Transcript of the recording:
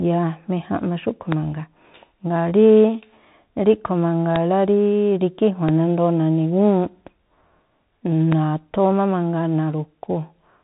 yáá méjánꞌ má xúꞌkhui̱ mangaa. Jngáa̱ rí ríꞌkhui̱ mangaa rá rí, ri̱kíjua̱n nandoo na̱ni̱ gúwuunꞌ, na̱thóó má mangaa, na̱ru̱ku,